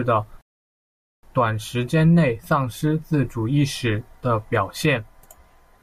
短时间内丧失自主行动意识的表现。